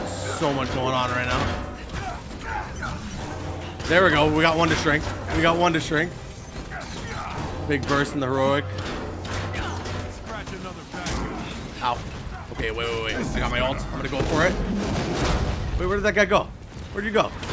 so much going on right now. There we go. We got one to shrink. We got one to shrink. Big burst in the heroic. Ow. Okay, wait, wait, wait. I got my ult. I'm gonna go for it. Wait, where did that guy go? Where'd you go?